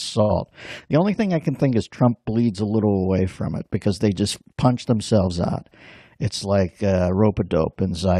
assault? The only thing I can think is Trump bleeds a little away from it because they just punch themselves out. It's like uh, rope a dope in